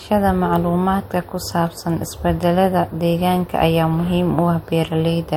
macluumaadka ku saabsan isbeddelada deegaanka ayaa muhiim u ah beeralayda.